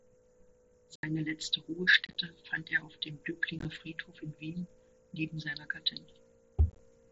Seine letzte Ruhestätte fand er auf dem Döblinger Friedhof in Wien, neben seiner Gattin.